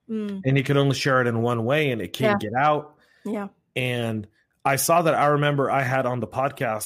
Mm. And you can only share it in one way, and it can't yeah. get out. Yeah. And I saw that. I remember I had on the podcast